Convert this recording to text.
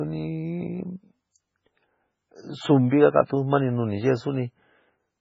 zumpi ka ka'anto mani nuni yeé suni